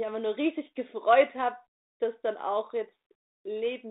einfach nur riesig gefreut habe, das dann auch jetzt leben